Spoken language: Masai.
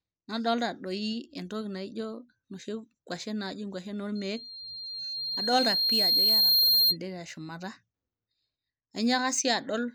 nadolta doi entoki naijo noshi kuashen naji inkuashen ormeek adolta pii ajo keeta ntona tende teshumata ainyiaka sii adol